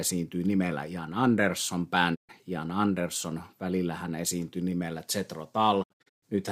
esiintyy nimellä Ian Anderson Band. Ian Anderson välillä hän esiintyy nimellä Zetro Tal. Nyt